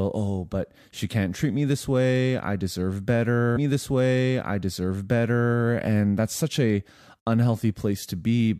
oh, but she can't treat me this way. I deserve better, and that's such a unhealthy place to be